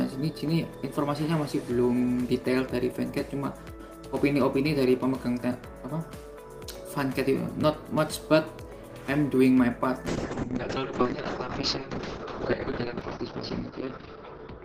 sini sini informasinya masih belum detail dari fancat cuma opini-opini dari pemegang apa fancat itu not much but I'm doing my part Enggak terlalu banyak tapi saya juga ikut dalam partisipasi ini dia